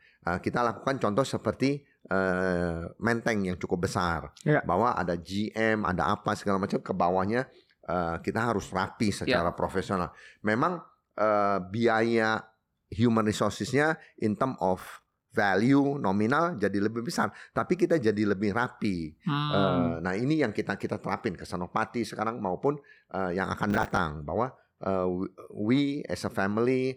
Uh, kita lakukan contoh seperti uh, menteng yang cukup besar, yeah. bahwa ada GM, ada apa segala macam ke bawahnya uh, kita harus rapi iya. secara yeah. profesional. Memang uh, biaya human resourcesnya in term of value nominal jadi lebih besar, tapi kita jadi lebih rapi. Hmm. Uh, nah ini yang kita kita terapin ke Senopati sekarang maupun uh, yang akan datang bahwa uh, we as a family